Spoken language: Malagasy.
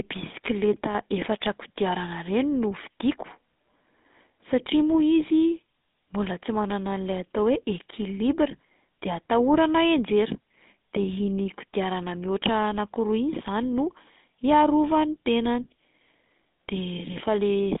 bisikleta efatra kodiarana ireny no vidiako, satria moa izy mbola tsy manana an'ilay atao hoe équilibre de atahorana hianjera, de iny kodiarana mihoatra anankiroa iny izany no hiarovan'ny tenany, de rehefa le